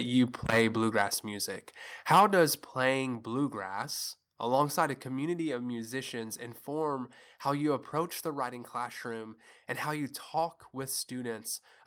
you play bluegrass music. How does playing bluegrass alongside a community of musicians inform how you approach the writing classroom and how you talk with students